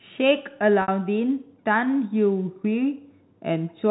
Sheik Alau'ddin Tan Hwee Hwee and